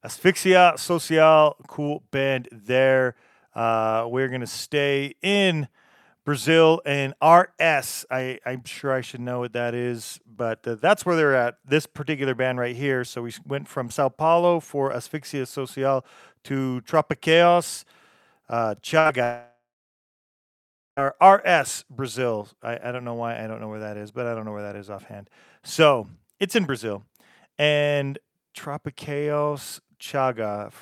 Asfixia Social, cool band there. Uh, we're going to stay in Brazil and RS. I, I'm sure I should know what that is, but uh, that's where they're at, this particular band right here. So we went from Sao Paulo for Asfixia Social to Tropikaos uh, Chaga. are RS Brazil. I, I don't know why. I don't know where that is, but I don't know where that is offhand. So it's in Brazil and Tropikaos Chaga